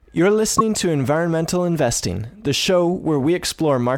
You're listening to Environmental Investing, the show where we explore market